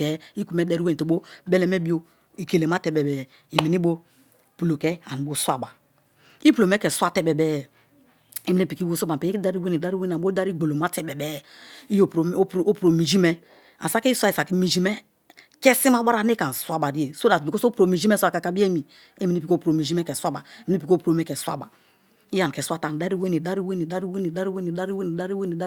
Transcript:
ke, iku me deriweni te bō be̱le̱me̱ biō ikele mate bebe-e, i̠ meni bo pulo ke ani bo swaba, i pulo me ke swate bebee i meni pi̠ki̠ werisoba ani piki dari wenii, dariwenii ani bo dari gboloma te bebe-e. I̠ ōpurō minjime, ani saki i so̠i saki minji me kesima bra ane i ke ani swabariye because opuro minji me so akaka biō emi i meni ōpurō minji me ke swaba meni piki ōpurō me ke swaba i̠ ani ke swate ani dari wenii, dari wenii dari wenii dari